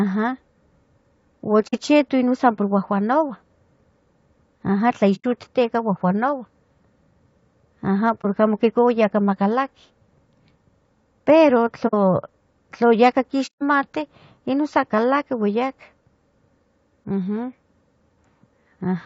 aha, ua chichitu non san por guahguanouah aha tlaixohtiteca guahguanouah aha porqui amo quicaui macalaqui, pero tlu tla yacah quixmati ino sa calaqui ua yacah, uhm,